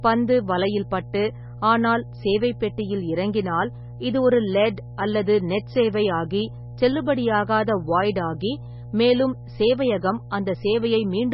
பந்து வலையில் பட்டு, ஆனால் சேவை பெட்டியில் இறங்கினால், இது ஒரு லெட் அல்லது நெட் சேவை ஆகி செல்லுபடியாகாத வாய்ட் ஆகி, மேலும் சேவையகம் அந்த சேவையை மீண்டும்